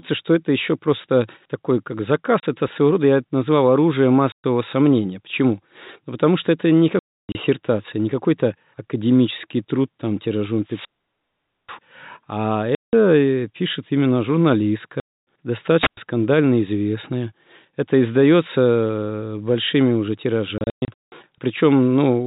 что это еще просто такой, как заказ, это своего рода, я это назвал оружие массового сомнения. Почему? Ну, потому что это не какая-то диссертация, не какой-то академический труд там тиражом а это э, пишет именно журналистка, достаточно скандально известная. Это издается э, большими уже тиражами. Причем, ну,